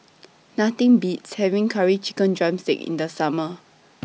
Nothing Beats having Curry Chicken Drumstick in The Summer